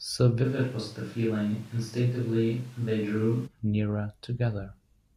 So vivid was the feeling, instinctively they drew nearer together.